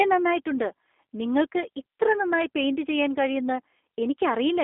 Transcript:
നന്നായിട്ടുണ്ട് ! നിങ്ങൾക്ക് ഇത്ര നന്നായി പെയിന്‍റ് ചെയ്യാൻ കഴിയുന്ന് എനിക്കറിയില്ലായിരുന്നു!